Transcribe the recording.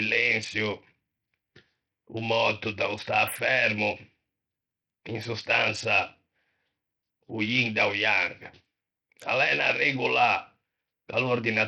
scilençio, o möto da-o stâ fermo, in sostansa, o yin da-o yang, e a l'é unna regola che a l'ordina